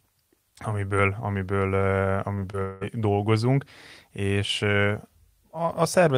amiből, amiből, amiből mi dolgozunk, és a, a szervezés